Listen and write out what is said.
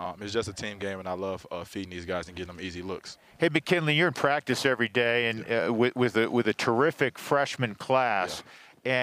um, it's just a team game, and I love uh, feeding these guys and getting them easy looks. Hey, McKinley, you're in practice every day, and uh, with with a, with a terrific freshman class. Yeah.